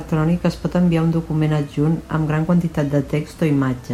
electrònic es pot enviar un document adjunt amb gran quantitat de text o imatges.